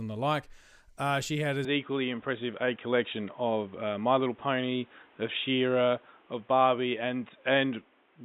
and the like, uh, she had as equally impressive a collection of uh, My Little Pony, of She-Ra, of Barbie, and and